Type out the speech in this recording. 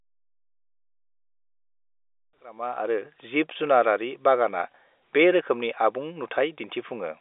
झारखन्ड रायजोनि माहारियारि हाग्रामा आरो जिब-जुनारारि बागाना बे रोखोमनि आबुं नुथाय दिन्थुफुङो।